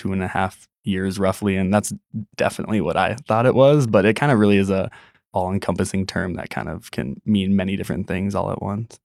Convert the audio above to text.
two and a half years roughly, and that's definitely what I thought it was, but it kind of really is a all encompassing term that kind of can mean many different things all at once.